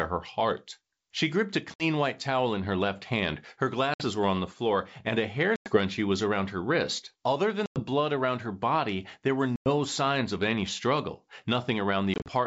her heart. She gripped a clean white towel in her left hand, her glasses were on the floor, and a hair scrunchie was around her wrist. Other than blood around her body, there were no signs of any struggle. Nothing around the apartment